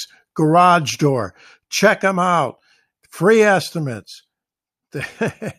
garage door. Check them out. Free estimates.